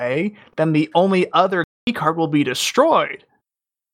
way then the only other card will be destroyed